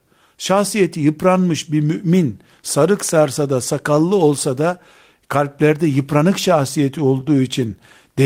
Şahsiyeti yıpranmış bir mümin sarık sarsa da sakallı olsa da kalplerde yıpranık şahsiyeti olduğu için